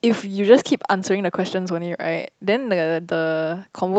if you just keep answering the questions only right then the the convo